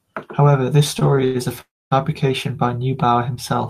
However, this story is a fabrication by Neubauer himself,